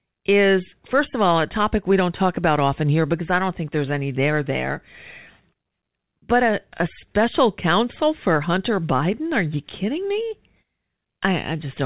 is first of all a topic we don't talk about often here because I don't think there's any there there. But a, a special counsel for Hunter Biden? Are you kidding me? I, I just don't